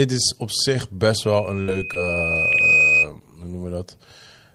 is op zich best wel een leuke, eh, hoe noemen we dat?